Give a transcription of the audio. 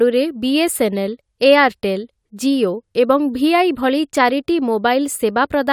ବି.ଏସ୍‌.ଏନ୍‌.ଏଲ୍‌., ଏୟାରଟେଲ, ଜିଓ ଏବଂ ଭିଆଇ ଭଳି ଚାରିଟି ମୋବାଇଲ ସେବା